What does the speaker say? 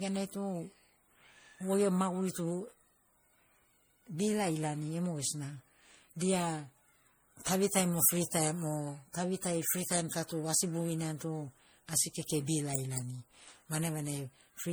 neganai tu goi gemu maguri tu beilailani e mogesina